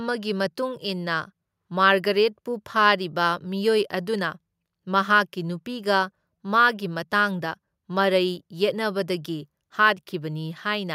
ꯑꯃꯒꯤ ꯃꯇꯨꯡꯏꯟꯅ ꯃꯥꯔꯒꯔꯦꯠꯄꯨ ꯐꯥꯔꯤꯕ ꯃꯤꯑꯣꯏ ꯑꯗꯨꯅ ꯃꯍꯥꯛꯀꯤ ꯅꯨꯄꯤꯒ ꯃꯥꯒꯤ ꯃꯇꯥꯡꯗ ꯃꯔꯩ ꯌꯦꯠꯅꯕꯗꯒꯤ ꯍꯥꯠꯈꯤꯕꯅꯤ ꯍꯥꯏꯅ